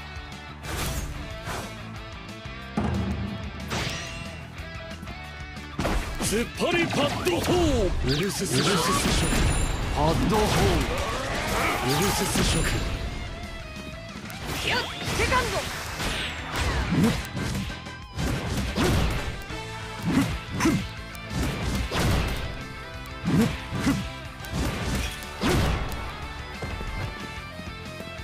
突ッ張りパッドホーウルススシパッドホーウルススシやっセカンド